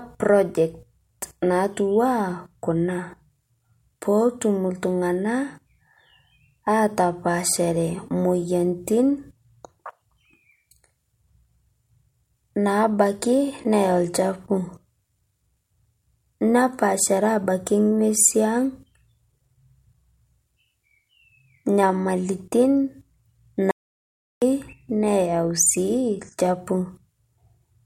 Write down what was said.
projects natuwaa Kuna. Pootum ltung'ana atapaashare moyanitin ntabakii neyau lchapuu nepaashare abaki ng'wezi ang' sii neyau lchapuu.